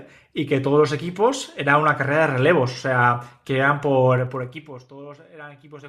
y que todos los equipos era una carrera de relevos, o sea, que eran por, por equipos, todos eran equipos de